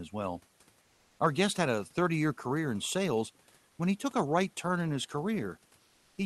as well. Our guest had a 30 year career in sales. When he took a right turn in his career, he